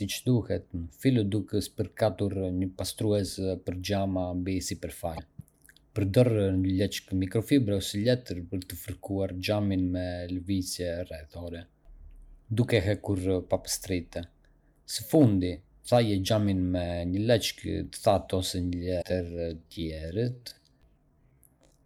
siç duhet, fillo duke spërkatur një pastrues për xhama mbi sipërfaqe. Përdor një leckë mikrofibre ose letër për të fërkuar xhamin me lëvizje rrethore, duke hequr papastërtitë. Së fundi, thaje xhamin me një leckë të thatë ose një letër tjetër